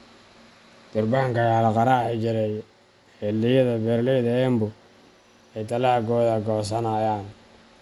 dalaggooda goosanayaan,